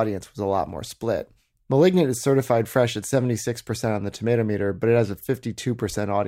audience was a lot more split. Malignant is certified fresh at 76% on the tomato meter, but it has a 52%